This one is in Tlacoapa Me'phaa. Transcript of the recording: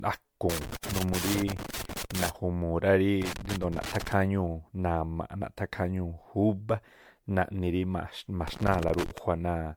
aku̱u̱n numuu rí naju̱muu rá ríí ríndoo̱ naꞌthá kháñuu̱ na̱ma̱ꞌ, naꞌthá kháñuu̱ júbá, naꞌni rí maxnáa̱la ruꞌjua náa̱